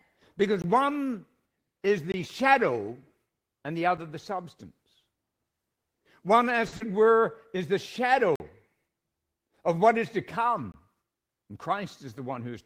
Because one is the shadow and the other the substance. One, as it were, is the shadow of what is to come, and Christ is the one who is